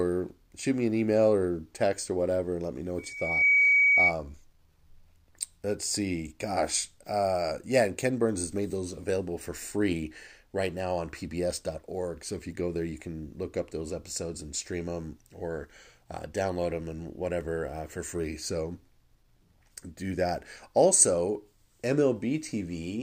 or shoot me an email or text or whatever and let me know what you thought. Um, let's see. Gosh. Uh, yeah, and Ken Burns has made those available for free right now on pbs.org. So if you go there, you can look up those episodes and stream them or uh, download them and whatever uh, for free. So do that. Also, MLB TV